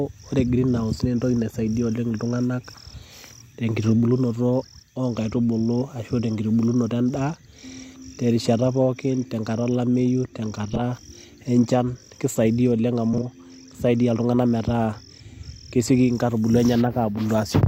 ore greenhouse naa entoki naisaidia iltungana tenkitubulunoto edaa, terishata pookin, tenkata olameyu, tenkata enchan, kisaidia iltunganak metaa kesioki inkaitubulu abulu.